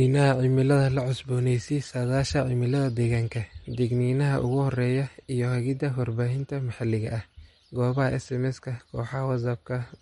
Digniinaha Cimilada La cusboonaysii saadaasha cimilada deegaanka, digniinaha ugu horeeya iyo hagida warbaahinta maxaliga ah, goobaha SMS-ka, kooxaha WhatsApp-ka